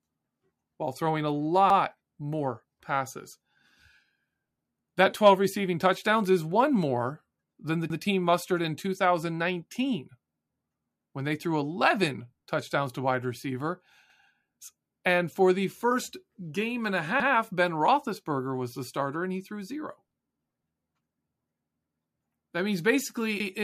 while throwing a lot more passes. That 12 receiving touchdowns is one more than the team mustered in 2019 when they threw 11 touchdowns to wide receiver. And for the first game and a half, Ben Roethlisberger was the starter and he threw zero. That means basically